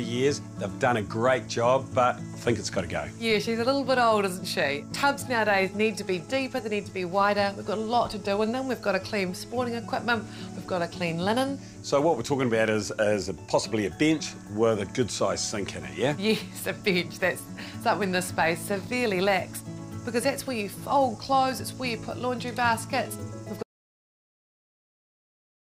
of years. They've done a great job, but I think it's got to go. Yeah, she's a little bit old, isn't she? Tubs nowadays need to be deeper, they need to be wider. We've got a lot to do in them. We've got to clean sporting equipment, we've got to clean linen. So what we're talking about is, is possibly a bench with a good-sized sink in it, yeah? Yes, a bench. That's something this space severely lacks because that's where you fold clothes, it's where you put laundry baskets, We've got